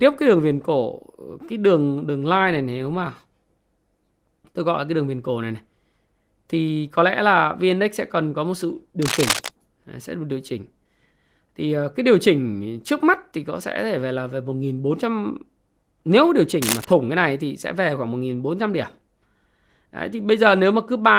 tiếp cái đường viền cổ cái đường đường line này nếu mà tôi gọi là cái đường viền cổ này này thì có lẽ là VNX sẽ cần có một sự điều chỉnh Ờ, sẽ được điều chỉnh thì ờ, cái điều chỉnh trước mắt thì có sẽ thể về là về 1.400 nếu điều chỉnh mà thủng cái này thì sẽ về khoảng 1.400 điểm Đấy, thì bây giờ nếu mà cứ